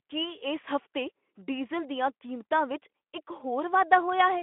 ਕੀ ਇਸ ਹਫ਼ਤੇ ਡੀਜ਼ਲ ਦੀਆਂ ਕੀਮਤਾਂ ਵਿੱਚ ਇੱਕ ਹੋਰ ਵਾਧਾ ਹੋਇਆ ਹੈ?